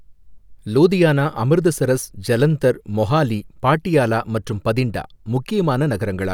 லூதியானா, அமிர்தசரஸ், ஜலந்தர், மொஹாலி, பாட்டியாலா மற்றும் பதிண்டா முக்கியமான நகரங்களாகும்.